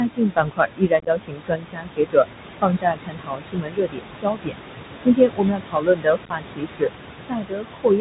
镜板块依然邀请专家学者放大探讨新闻热点焦点。今天我们要讨论的话题是萨德后遗